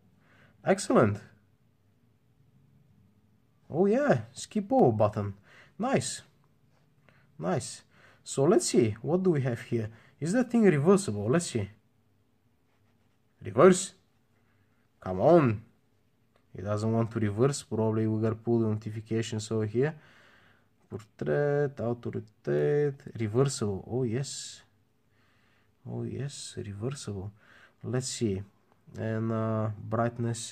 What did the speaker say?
Excellent. Oh yeah, skip all button. Nice. Nice. So let's see, what do we have here? Is that thing reversible? Let's see. Reverse. Come on. It doesn't want to reverse. Probably we gotta pull the notifications over here. Portrait, auto rotate, reversible. Oh yes. Oh yes, reversible. Let's see. And uh, brightness